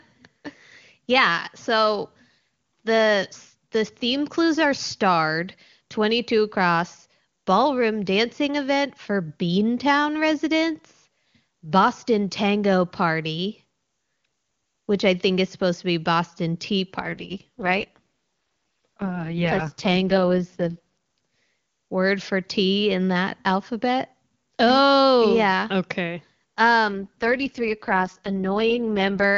Yeah. So the the theme clues are starred 22 across ballroom dancing event for Beantown residents, Boston Tango Party, which I think is supposed to be Boston Tea Party, right? Uh yeah. Cuz tango is the word for tea in that alphabet. Oh. Yeah. Okay. Um, 33 across, annoying member